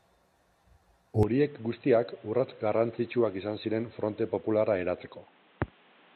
Horiek guztiak urrats garrantzitsuak izan ziren Fronte Popularra eratzeko.